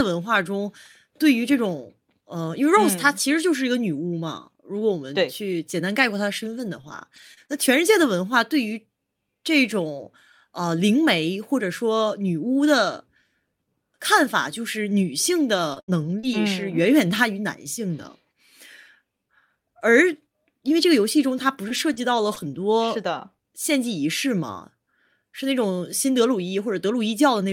文化中，对于这种，呃，因为 Rose 她其实就是一个女巫嘛。如果我们去简单概括她的身份的话，那全世界的文化对于这种，呃，灵媒或者说女巫的。看法就是女性的能力是远远大于男性的，而因为这个游戏中它不是涉及到了很多是的献祭仪式吗？是那种新德鲁伊或者德鲁伊教的那